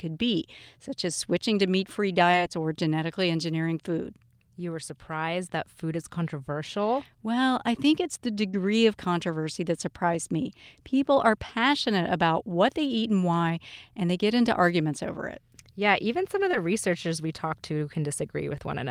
could be, such as switching to meat free diets or genetically engineering food. You were surprised that food is controversial? Well, I think it's the degree of controversy that surprised me. People are passionate about what they eat and why, and they get into arguments over it. Yeah, even some of the researchers we talk to can disagree with one